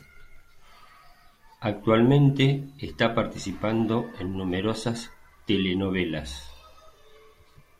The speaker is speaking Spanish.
Actualmente está participando en numerosas telenovelas.